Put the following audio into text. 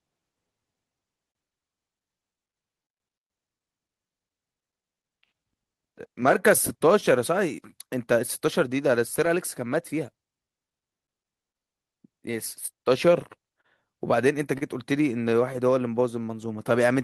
مركز 16 يا صاحبي انت ال 16 دي ده السير اليكس كان مات فيها يا 16 وبعدين انت جيت قلت لي ان واحد هو اللي مبوظ المنظومه طب يا عم